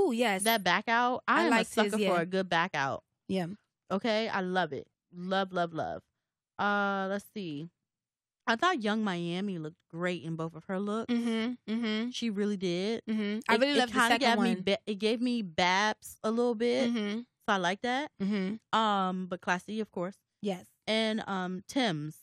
Oh yes. That back out. I, I am a sucker his, yeah. for a good back out. Yeah. Okay. I love it. Love, love, love. Uh, let's see. I thought Yung Miami looked great in both of her looks. Mm-hmm, mm-hmm. She really did. Mm-hmm. I really loved the second gave one. Me ba- it gave me Babs a little bit, mm-hmm. so I like that. Mm-hmm. Um, but classy, of course. Yes. And um, Tim's.